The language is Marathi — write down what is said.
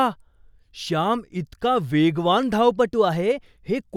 श्याम इतका वेगवान धावपटू आहे हे